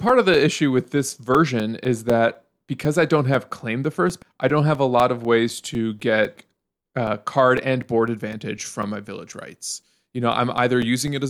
part of the issue with this version is that because I don't have claim the firstborn, I don't have a lot of ways to get like uh, card and board advantage from my village rites. You know, I'm either using it as